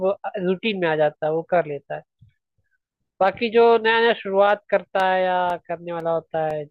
routine में आ जाता है वो कर लेता है बाकी जो नया नया शुरुआत करता है या करने वाला होता है